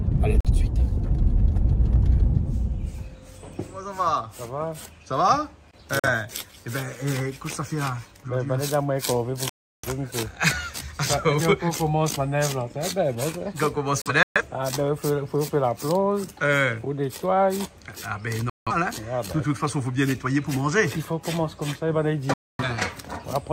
Allez, tout de suite. ça va Ça va Ça va et bien, qu'est-ce fiera. Beh, parliamo di Covid, comunque. Yo commence on neve c'est bien, commence à neve ah, ben, On fait faut, faire la plonge, on faut nettoyer. Ah ben, normal, hein. Ah, ben. De toute façon, il faut bien nettoyer pour manger. Il faut commencer comme ça, il va dire. va Apprendre